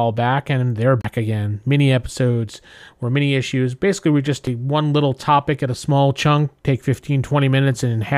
back, and they're back again. Mini episodes or mini issues. Basically, we just a one little topic at a small chunk, take 15, 20 minutes, and